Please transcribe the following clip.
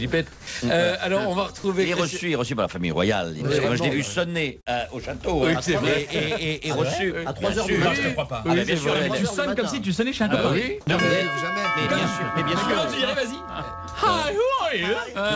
Lipette. Euh, alors, on va retrouver. Il est reçu, reçu par la famille royale. je l'ai vu sonner euh, au château. Et reçu. À 3h du matin. Ah, je ne crois pas. Ah, bien sûr. Tu sonnes comme ah, si tu sonnais chez un bah copain. Non, mais jamais. Mais bien sûr. Mais bien sûr. Tu Vas-y. Hi,